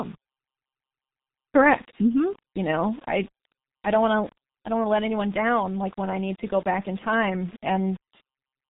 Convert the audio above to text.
Correct. Mm-hmm. You know, I I don't want to I don't want to let anyone down like when I need to go back in time and